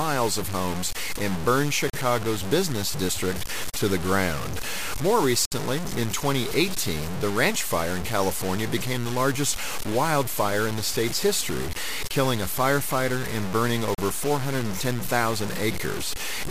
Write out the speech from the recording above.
miles of homes and burned Chicago's business district to the ground. More recently, in 2018, the ranch fire in California became the largest wildfire in the state's history, killing a firefighter and burning over 410,000 acres. It